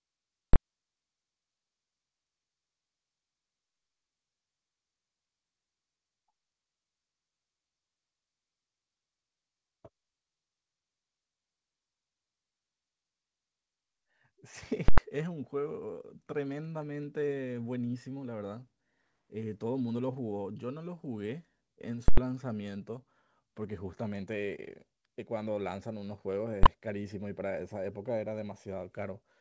Sí, es un juego tremendamente buenísimo, la verdad. Eh, todo el mundo lo jugó. Yo no lo jugué en su lanzamiento, porque justamente eh, cuando lanzan unos juegos es carísimo y para esa época era demasiado caro.